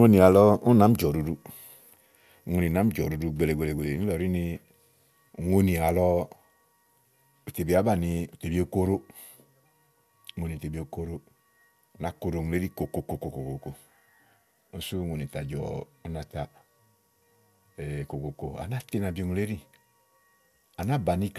úŋoni àlɔ úni nàá mi jɔ̀ ɖuɖuù. Ùŋonì nàá mi jɔ̀ ɖuɖu gbèele, gbèele, gbèeleè. Ùŋonì àlɔ ùŋoní tè bì oko ɖo ùŋoni à bì, okoɖo. Ù nàáa koɖo ùŋle éɖi kòkò kòkò. Úni sú ùŋonì tà jɔ̀ ú na ta kò kò òkò à nàáa to ínabi ùŋle éɖí. Á nàáa bàni ikle